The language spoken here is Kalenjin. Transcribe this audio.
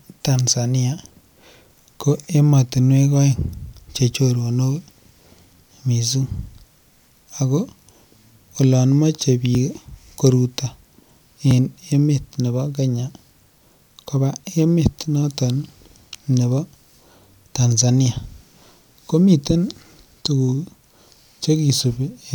Tanzania ko emotunwek oeng chechoronok missing ako olon moche bik koruto en emet nebo Kenya koba emet noton nebo Tanzania komiten tukuk chekisibi